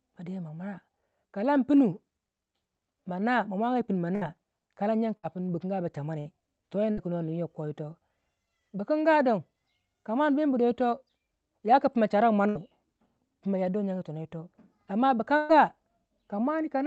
ma de ma mura kalam pinu ma na ka lan jyaku kapin bikanga ba cha mwane toh yadda ku no nigi yokko yito bikanga don ka mwani bembe do yi to ya ku charuwei mwanu pima yaduwei jyaku yito amma bikanga ka mwani ka